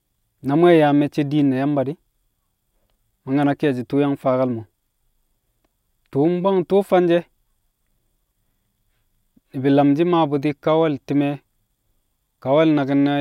Na mu̱ we̱ yaa me̱cce̱ diin na Yamba di̱, mangke̱ na ke̱e̱shi̱ tṵṵ yang faake̱l mo̱. Tṵṵ mbwang tṵṵ fanshe̱, ni̱bi̱ lamshi̱ maa bu̱ti̱ ka nwe̱l ti̱me̱, ka nwe̱l naki̱n ne̱